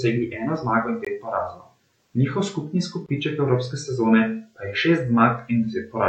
dosegli eno zmago in pet porazov, njihov skupni izkupiček evropske sezone pa je šest zmag in deset